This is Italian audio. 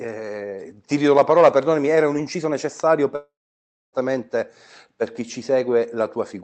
Eh, ti ridò la parola, perdonami, era un inciso necessario per esattamente per chi ci segue la tua